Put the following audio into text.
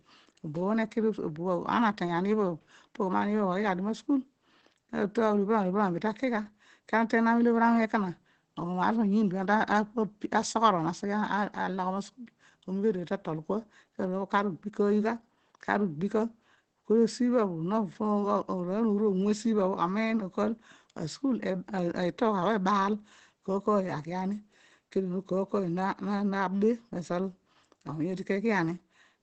odual ana ateeny ani obhobh ani bhobh oghi gha dio masukul olobhir oony olobhir oony be ta ki gha kedio to omo eedi ilobhir awuny oniin be mobho to soron moobhin oghi asukul obho ididi bho pezo ukar ugbi kaay gha kedio esi bha bho obo ema